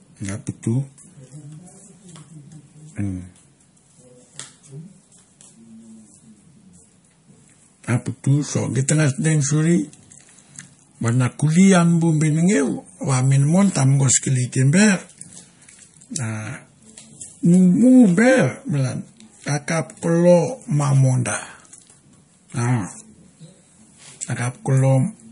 a putu umm a putu so geit ta ngas deng suri va na kuli ian bu benengeu va mi inamon ta mogos kelei te ber. A mumu ber malan akap kovo lo ma oda a akap ka lo